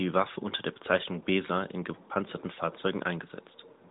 die Waffe unter der Bezeichnung Besa in gepanzerten Fahrzeugen eingesetzt.